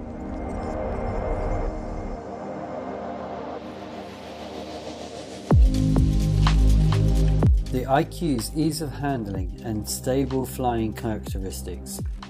The IQ's ease of handling and stable flying characteristics